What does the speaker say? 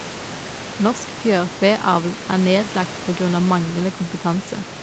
Norsk Fjørfeavl er nedlagt på grunn av manglende kompetanse.